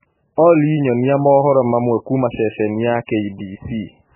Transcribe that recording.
olly nyonĩa mohoro mamwe kũũma ceceni ya K.B.C